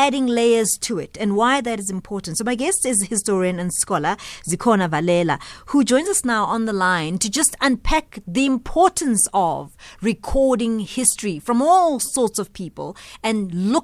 adding layers to it and why that is important. So my guest is historian and scholar Zikhona Valela, who joins us now on the line to just unpack the importance of recording history from all sorts of people and looking